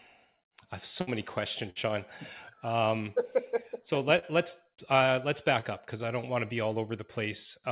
I have so many questions, Shawn. Um, so let let's uh, let's back up because I don't want to be all over the place.